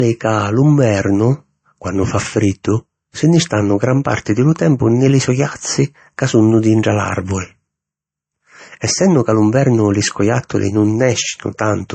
ca lu nvernu, quannu fa friddu, si nni stannu gran parti di lu tempu nni li so jazzi ca sunnu dintra l'àrvuli. Essennu ca lu nvernu li scojàttuli nun nèscinu tantu